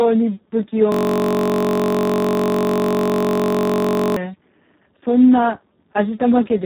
に不器用ね。そんな味玉家